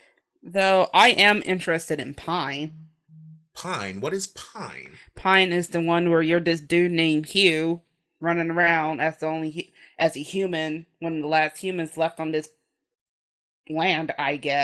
though I am interested in Pine. Pine. What is Pine? Pine is the one where you're this dude named Hugh running around as the only as a human, one of the last humans left on this land, I